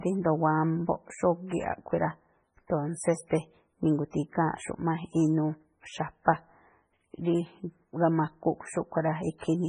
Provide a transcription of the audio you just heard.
ríndo̱o wámbóꞌ xógíꞌ a̱ꞌkhui̱ rá, tónsé ste̱ ningu̱ti̱gáa̱nꞌxu̱ꞌ má inuu xa̱pa rí gamaku a̱ꞌkhui̱ xúꞌkhui̱ rá, ikhí